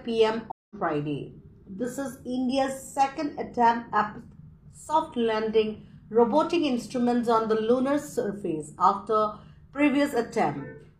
p.m. Friday. This is India's second attempt at soft landing robotic instruments on the lunar surface after previous attempt.